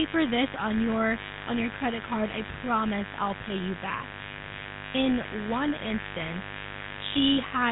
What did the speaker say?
for this on your on your credit card. I promise I'll pay you back." In one instance, she had